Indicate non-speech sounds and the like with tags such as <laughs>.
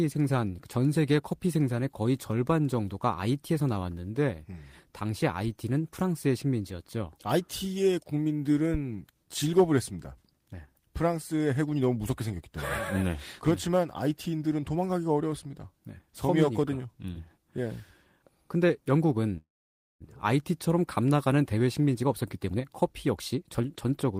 생산, 전 세계 커피 생산의 거의 절반 정도가 IT에서 나왔는데, 음. 당시 IT는 프랑스의 식민지였죠. IT의 국민들은 즐겁을 했습니다. 네. 프랑스의 해군이 너무 무섭게 생겼기 때문에. <laughs> 네. 그렇지만 네. IT인들은 도망가기가 어려웠습니다. 네. 섬이었거든요. 음. 예. 근데 영국은 IT처럼 감나가는 대외 식민지가 없었기 때문에 커피 역시 전, 전적으로